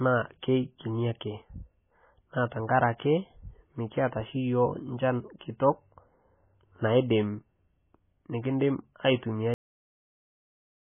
naa keikinii akee, naa tankarakee mikiata shii yooh nchan kitok nikindim aitumiai